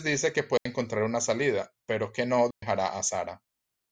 dice que puede encontrar una salida, pero que no dejará a Sarah.